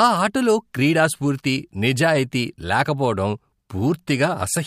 ఆ ఆటలో క్రీడా స్ఫూర్తి, నిజాయితీ లేకపోవడం పూర్తిగా